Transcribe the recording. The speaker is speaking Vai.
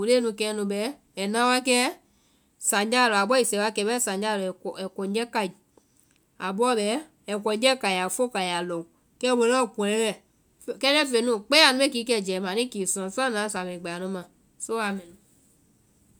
woloe nu kɛɛnu bɛɛ, ai na wa kɛɛ sanjáa lɔ, abɔ i sɛɛ wa kɛ bɛɛ sanjáa lɔ ai kɔnjɛ́ káí, a bɔɔ bɛɛ ai kɔnjɛ́ káí a ya foka a yaa lɔŋ, kɛ mu lɔɔ kpɔŋɛ bɛ, kɛndɛ́ feŋɛ nu kpɛɛ anu bee kikɛ jɛima, ai toa suaŋ suaŋ na wa ai to a lɔ sama i kpɛ anu ma, soo aa mɛ nu.